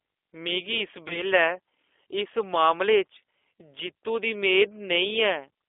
मिगी इस बेल्लै इस मामले च जित्तु दी मेद नेईं ऐ।